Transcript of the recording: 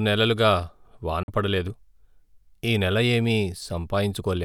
నెలలుగా వాన పడలేదు. ఈ నెల ఏమీ సంపాయించుకోలేము.